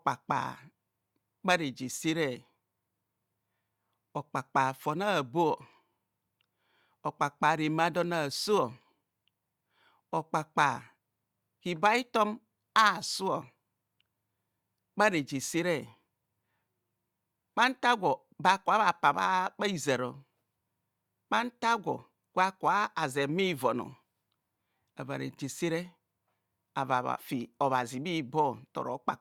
kapkpa bhareje sere okpakpa fon abo okpakpa rema don aso okpakpa hibo a'hitom asu, bhareje sere bhauta gwo baka bha pa bha hizar bhanta gwo gwa kazen bhivon ava reje sere ava afi obhazi bhibo ntoro kpakpa